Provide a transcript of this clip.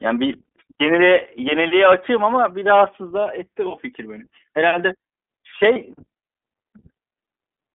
Yani bir Yeniliğe, yeniliğe açığım ama bir rahatsız da etti o fikir beni. Herhalde şey